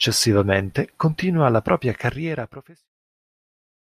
Successivamente continua la propria carriera professionale in una società